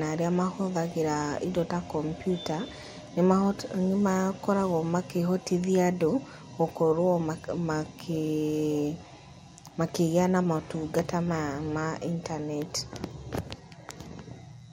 arĩa mahũthagĩra indo ta kompyuta, nĩ makoragwo makĩhotithia andũ gũkorwo makĩgĩa na motungata ma intaneti.